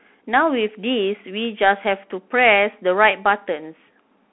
now with this we just have to press the right buttons